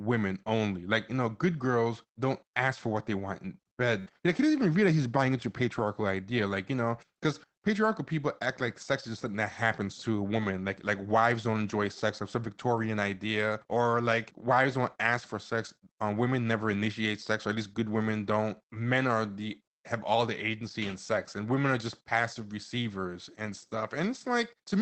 women only. Like, you know, good girls don't ask for what they want in bed. Like, he doesn't even realize he's buying into a patriarchal idea. Like, you know, because patriarchal people act like sex is just something that happens to a woman. Like, like wives don't enjoy sex. That's a Victorian idea. Or like wives don't ask for sex. Um, women never initiate sex, or at least good women don't. Men are the have all the agency in sex and women are just passive receivers and stuff. And it's like to